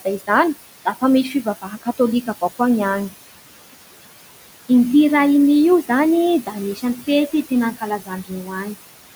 ary izay da fa misy fivavaha katôloka avao koa ny any Inti raymi io zany da anisan'ny fety tena ankalazandreo any